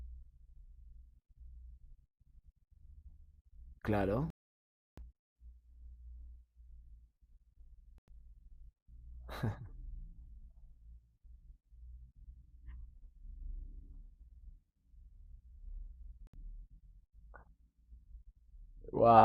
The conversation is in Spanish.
claro.